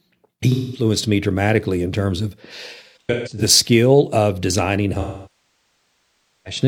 he influenced me dramatically in terms of just the skill of designing passionate